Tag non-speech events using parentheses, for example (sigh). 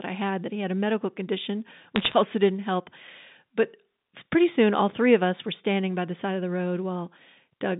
I had that he had a medical condition, (laughs) which also didn't help. But pretty soon, all three of us were standing by the side of the road while Doug